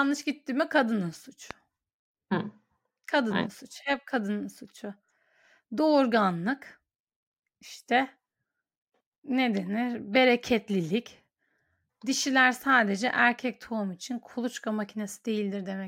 yanlış gitti mi kadının suçu. Hı. Kadının Aynen. suçu. Hep kadının suçu. Doğurganlık. işte ne denir? Bereketlilik. Dişiler sadece erkek tohum için kuluçka makinesi değildir demek